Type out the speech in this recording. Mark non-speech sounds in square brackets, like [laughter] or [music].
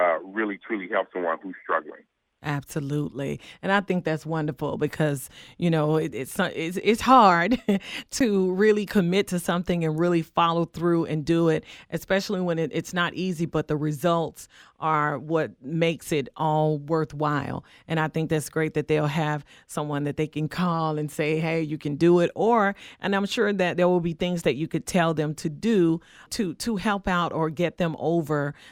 uh, really, truly help someone who's struggling. Absolutely, and I think that's wonderful because you know it, it's it's it's hard [laughs] to really commit to something and really follow through and do it, especially when it, it's not easy. But the results are what makes it all worthwhile. And I think that's great that they'll have someone that they can call and say, hey, you can do it. Or, and I'm sure that there will be things that you could tell them to do to, to help out or get them over